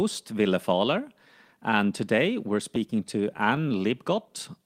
host, Ville Fahler, and today we're speaking to Anne Liebgott